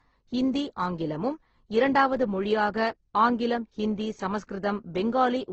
இந்தி/ஆங்கிலமும், இரண்டாவது மொழியாக ஆங்கிலம்/ஹிந்தி/சமஸ்கிருதம்/பெங்காலி/ஒடியாவும்